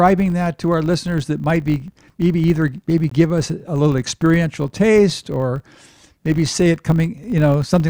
describing that to our listeners that might be maybe either maybe give us a little experiential taste or maybe say it coming, you know, something